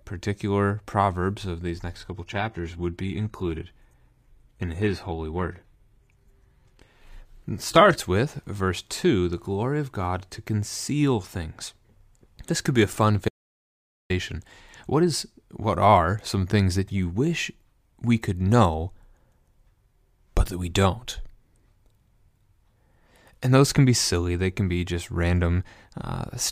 particular proverbs of these next couple chapters would be included in His holy Word. It starts with verse 2 the glory of God to conceal things. This could be a fun family conversation. What is what are some things that you wish we could know but that we don't. And those can be silly. They can be just random uh,